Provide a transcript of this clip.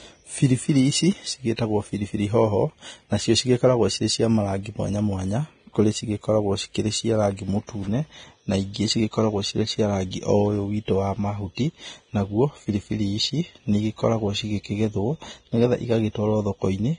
Biribiri ici cigĩtagwobiribiri hoho, nacio cigĩkoragwo ici cia marangi mwanya mwanya, kũrĩ cikoragwo cikĩrĩ cia rangĩ mũtune na ĩngĩ cigĩkoragwo cirĩ cia rangĩ o ũyũ witũ wa mahuti. Naguo biribiri ici nĩ ĩgĩkoragwo cigĩkĩgethwo nĩgetha ĩgagĩtwarwo thoko-inĩ